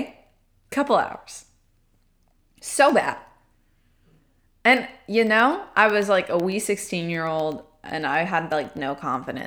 Couple hours. So bad. And you know, I was like a wee 16 year old and I had like no confidence